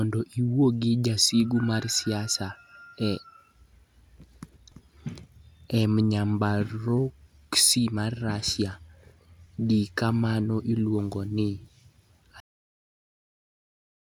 Mondo iwuo gi jasigu mar siasa e Emnyamburkosy mar Russia, di kama iluongo ni